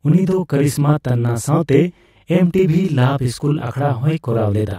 ᱩᱱᱤ ᱫᱚ ᱠᱟᱨᱤᱥᱢᱟ ᱛᱟᱱᱱᱟ ᱥᱟᱣᱛᱮ M T V lab school ᱟᱠᱷᱲᱟ ᱦᱚᱸᱭ ᱠᱚᱨᱟᱣ ᱞᱮᱫᱟ